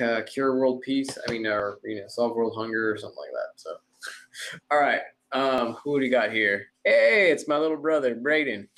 uh, cure world peace. I mean, or you know, solve world hunger or something like that. So, all right, um, who do we got here? hey, it's my little brother, Braden.